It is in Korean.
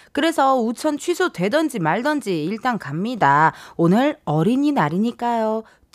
그래서 우천 취소되던지 말던지 일단 갑니다. 오늘 어린이날이니까요.